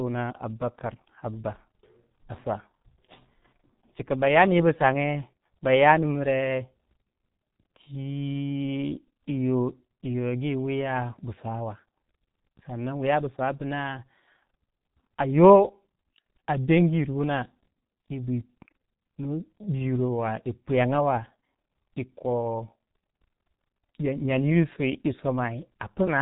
wuna abbakar abba a swa chika bayani wu bu sange yo yi yogi wuya bu swa wa sannan wiya bu swa bna no biyiro wa yi puyonga wa yi kon nyandi yiri somai a pna